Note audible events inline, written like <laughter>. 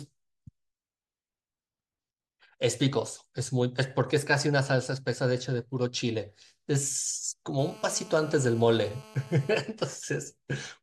Es picoso, es muy, es porque es casi una salsa espesa de hecho de puro chile. Es como un pasito antes del mole. <laughs> Entonces,